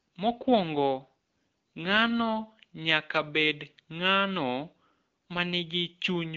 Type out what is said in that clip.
mokwongo ng'ano nyaka bed ng'ano manigi chuny